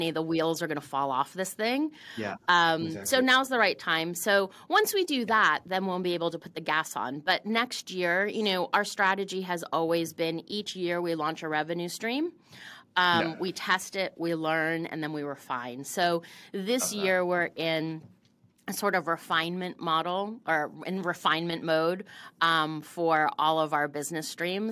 the wheels are going to fall off this thing. Yeah. Um, exactly. so now's the right time. So once we do that, then we'll be able to put the gas on. But next year, you know, our strategy has always been each year we launch a revenue stream. Um, We test it, we learn, and then we refine. So this year we're in a sort of refinement model or in refinement mode um, for all of our business streams.